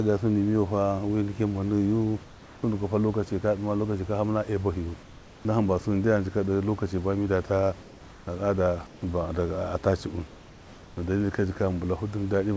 gaya su nɗɨ miyau, fawi nikin manɔyu sundɨ kwapa lɔkaci ka dɨma lɔkaci ka famana a e- bahiyu dan ha mbasu ndyam jika jika de lɔkaci ba midata aliada, ba, daga ata ciɓi dalili ka mɨn bɨlahu jim dadi